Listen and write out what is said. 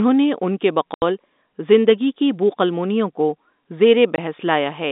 اُنھوں نے اُن کے بقول زندگی کی بو قلمونیوں کو زیرِ بحث لایا ہے